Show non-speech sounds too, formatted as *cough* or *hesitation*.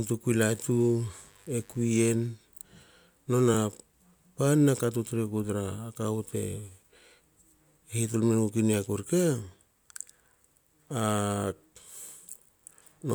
tukui latu e kui yen, non a pan na ka tu tri iku tra kawu te hitul men muku iniaku rke. *hesitation*